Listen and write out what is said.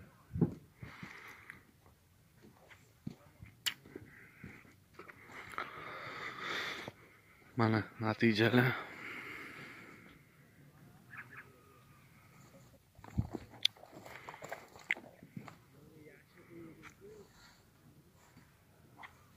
mana natijalar